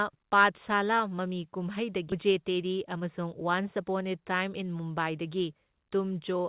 ꯄꯥꯊꯁꯥꯂꯥ ꯃꯃꯤ ꯀꯨꯝꯍꯩꯗꯒꯤ ꯃꯨꯓꯦ ꯇꯦꯔꯤ ꯑꯃꯁꯨꯡ once upon a time in ꯃꯨꯝꯕꯥꯏꯗꯒꯤ ꯇꯨꯝ ꯖꯣ